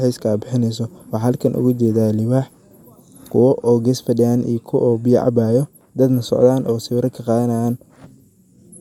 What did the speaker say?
dalxeeska, a bixineysoh waxa halkan UGA jeedah luwwax oo Gees fadiyan iyo ku oo beeya caabayo dad soocdah oo sawira ka qathanayan .